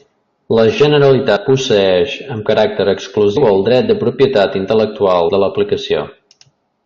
La Generalitat posseïx, amb caràcter exclusiu, el dret de propietat intel·lectual de l'aplicació.